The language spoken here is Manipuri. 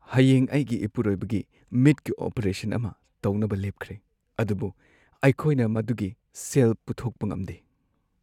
ꯍꯌꯦꯡ ꯑꯩꯒꯤ ꯏꯄꯨꯔꯣꯏꯕꯒꯤ ꯃꯤꯠꯀꯤ ꯑꯣꯄꯔꯦꯁꯟ ꯑꯃ ꯇꯧꯅꯕ ꯂꯦꯞꯈ꯭ꯔꯦ ꯑꯗꯨꯕꯨ ꯑꯩꯈꯣꯏꯅ ꯃꯗꯨꯒꯤ ꯁꯦꯜ ꯄꯨꯊꯣꯛꯄ ꯉꯝꯗꯦ꯫